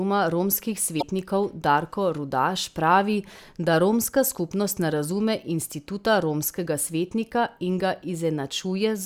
romskih svetnikov Darko Rudaš pravi, da romska skupnost ne razume instituta romskega svetnika in ga izenačuje